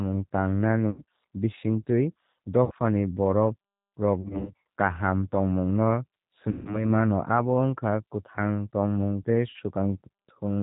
tangmani bisingtwi dophani borokrokni kaham tongmungno swnamwi mano abo wngkha kwthang tongmung tei swkang